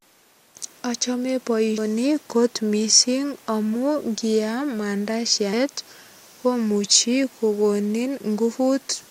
Achame boisioni kot mising amu ngiam mandasiandet komuchi kogonin nguvut